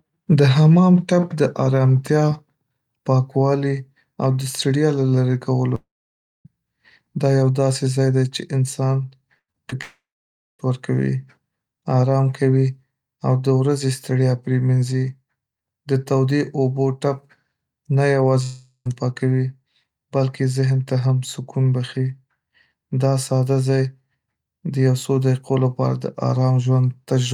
د حمام ټب د ارامتیا، پاکوالي او د ستړیا له لرې کولو دا یو داسې ځای دی چې انسان پکې ورکوي، ارام کوي او د ورځې ستړیا پرې مینځي. د تودې اوبو ټب نه یوازې پاکوي، بلکې ذهن ته هم سکون بخښي. دا ساده ځای د یو څو دقیقو لپاره د ارام ژوند تجربه